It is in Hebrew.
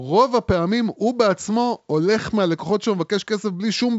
רוב הפעמים הוא בעצמו הולך מהלקוחות שלו מבקש כסף בלי שום